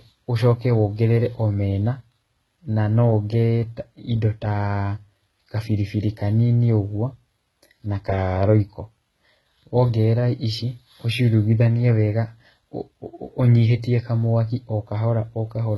ũcoke wongerere Omena, na no wongerere indo ta kabiribiri kanini ũgwo na karoyco, wongerera ici ũciuruganie wega , ũnyihĩtie kamwaki o kahora o kahora